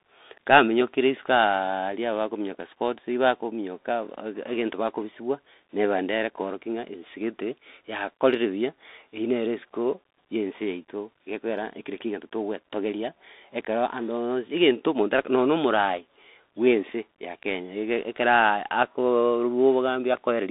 ka aminyokire isiko aaaaaria bakominyoka sports, bakominyoka n ege egento bakobisiwa na ebendera ekoorokia ng'a ense gete yakorire buya, eywo nere esiko ya ense yaito gekogera eki naki egento togoetogeria, ekero ande onsi egento omonto nonye omorai, bwa ense ya kenya, ege ekereee akoooorwa obogambia akoereri